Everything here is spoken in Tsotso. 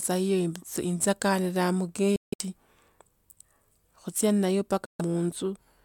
saa hiyo indu injakanilia mu gate. Kutsia nayo mpaka munju,